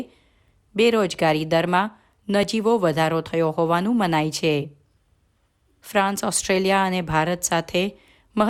બેરોજગારી દરમાં નજીવો વધારો થયો હોવાનું મનાય છે ફ્રાન્સ ઓસ્ટ્રેલિયા અને ભારત સાથે